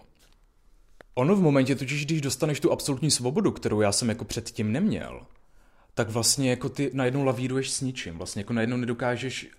Ono v momentě totiž, když dostaneš tu absolutní svobodu, kterou já jsem jako předtím neměl, tak vlastně jako ty najednou lavíruješ s ničím, vlastně jako najednou nedokážeš